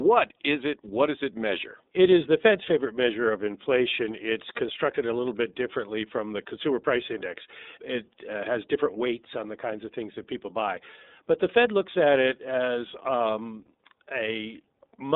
What is it? What does it measure? It is the Fed's favorite measure of inflation. It's constructed a little bit differently from the consumer price index. It uh, has different weights on the kinds of things that people buy. But the Fed looks at it as um, a